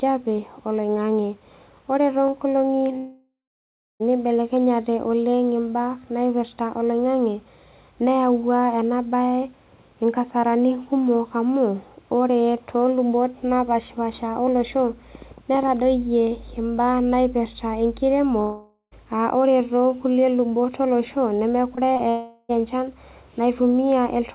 enkijape oloing'ang'e. Ore toonkolong'i neibelekenyate oleng' imbaa naipirta oloing'ang'e neayua ena baye inkasarani kumok amu ore toolubot napashpaasha olosho netadoyio imbaa naipirta enkiremore aa ore too kulie lubot olosho nemekure enchan naitumia